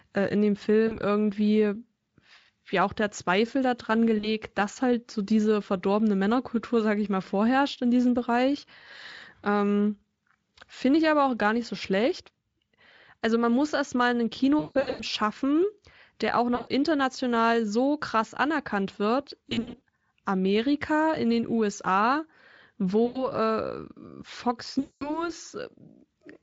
äh, in dem Film irgendwie wie auch der Zweifel daran gelegt, dass halt so diese verdorbene Männerkultur, sage ich mal, vorherrscht in diesem Bereich. Ähm, Finde ich aber auch gar nicht so schlecht. Also man muss erstmal einen Kinofilm schaffen, der auch noch international so krass anerkannt wird in Amerika, in den USA, wo äh, Fox News äh,